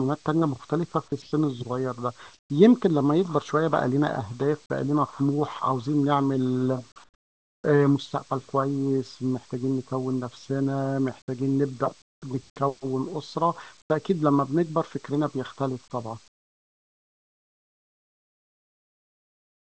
تانية مختلفة في السن الصغير ده يمكن لما يكبر شوية بقى لنا أهداف بقى لنا طموح عاوزين نعمل آه، مستقبل كويس محتاجين نكون نفسنا محتاجين نبدأ نكون أسرة فأكيد لما بنكبر فكرنا بيختلف طبعا